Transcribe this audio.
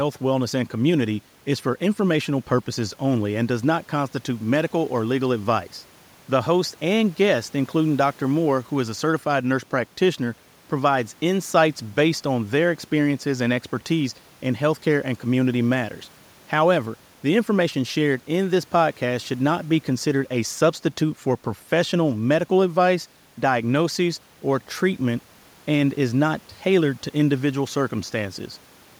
Health, Wellness, and Community, is for informational purposes only and does not constitute medical or legal advice. The host and guest, including Dr. Moore, who is a certified nurse practitioner, provides insights based on their experiences and expertise in healthcare and community matters. However, the information shared in this podcast should not be considered a substitute for professional medical advice, diagnoses, or treatment and is not tailored to individual circumstances.